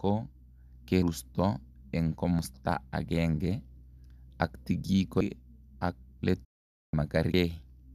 koo kerusto eng komosta agenge aktikikoik ak letut nemakerkee